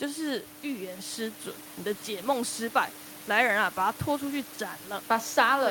就是预言失准，你的解梦失败。来人啊，把他拖出去斩了，把杀了。